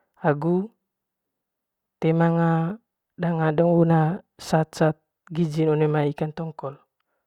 gu toe manga don sat- sat giji one mai ikan tonngkol